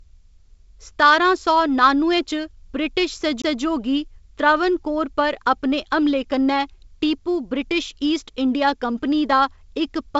सतारां सौ नानुए च ब्रिटिश सैह्‌योगी त्रावणकोर पर अपने हमले कन्नै Tipu British East India company दा इक